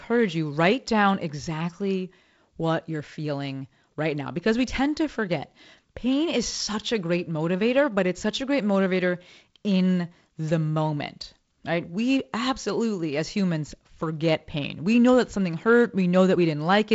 encourage you write down exactly what you're feeling right now because we tend to forget pain is such a great motivator but it's such a great motivator in the moment right we absolutely as humans forget pain we know that something hurt we know that we didn't like